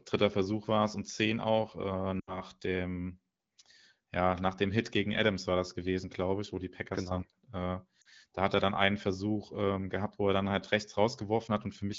dritter Versuch war es und zehn auch äh, nach dem ja, nach dem Hit gegen Adams war das gewesen, glaube ich, wo die Packers genau. dann, äh, da hat er dann einen Versuch ähm, gehabt, wo er dann halt rechts rausgeworfen hat und für mich